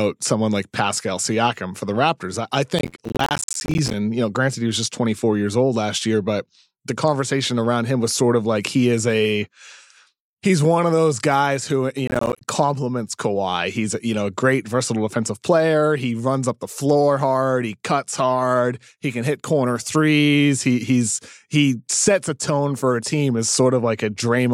someone like Pascal Siakam for the Raptors. I, I think last season, you know, granted he was just 24 years old last year, but the conversation around him was sort of like he is a he's one of those guys who you know compliments Kawhi. He's you know a great versatile defensive player. He runs up the floor hard. He cuts hard. He can hit corner threes. He he's he sets a tone for a team as sort of like a Draymond